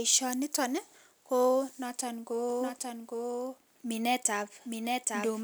boiyoniton ko noton koo minet ab ndumaa